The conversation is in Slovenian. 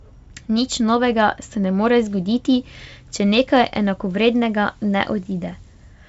Nič novega se ne more zgoditi, če nekaj enakovrednega ne odide.